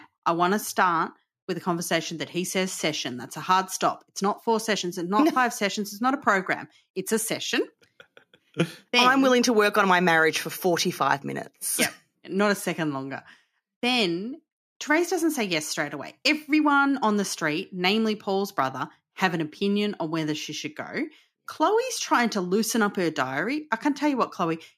I want to start with a conversation that he says session. That's a hard stop. It's not four sessions, it's not five sessions, it's not a program, it's a session. then, I'm willing to work on my marriage for 45 minutes. Yeah, not a second longer. Then Terese doesn't say yes straight away. Everyone on the street, namely Paul's brother, have an opinion on whether she should go. Chloe's trying to loosen up her diary. I can tell you what, Chloe,